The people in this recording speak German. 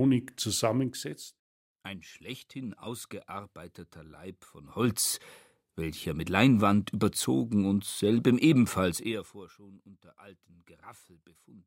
Chronik, zusammengesetzt. Ein schlechthin ausgearbeiteter Leib von Holz, welcher mit Leinwand überzogen und selbem ebenfalls eher vor schon unter alten Geraffel befunden.